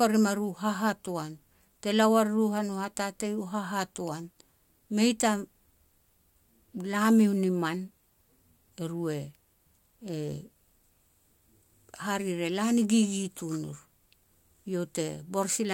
a rim a ru, hahatoan, te la wa rim a ru turu hatatei, u hahatoan. Mei ta la miu ni man, eru e hare re la ni ngingi tun ur. Iau te bor sila